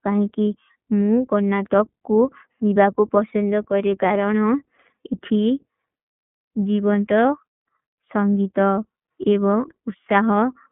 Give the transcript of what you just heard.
କାଈଂକି ମୁଝେ କନ୍ନାଟକ କୋ ଜୀବା କୋ ପସଂଦ କରେ କାରଣ ହୈ। ଇଠୀ ଜୀବନତ, ସଂଗୀତ ଏବଂ ଉସ୍ସାହ